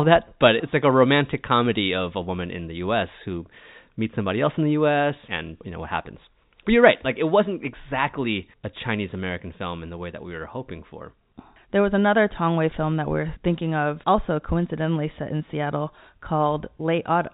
that, but it's like a romantic comedy of a woman in the U.S. who meets somebody else in the U.S. and you know what happens. But you're right; like it wasn't exactly a Chinese American film in the way that we were hoping for. There was another Tang Wei film that we are thinking of, also coincidentally set in Seattle, called Late Autumn,